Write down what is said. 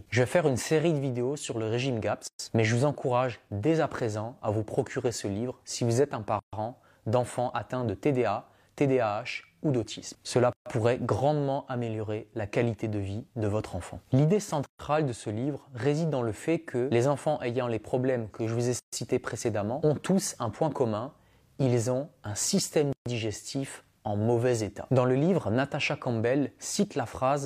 Je vais faire une série de vidéos sur le régime GAPS, mais je vous encourage dès à présent à vous procurer ce livre si vous êtes un parent d'enfants atteints de TDA, TDAH ou d'autisme. Cela pourrait grandement améliorer la qualité de vie de votre enfant. L'idée centrale de ce livre réside dans le fait que les enfants ayant les problèmes que je vous ai cités précédemment ont tous un point commun, ils ont un système digestif en mauvais état. Dans le livre, Natasha Campbell cite la phrase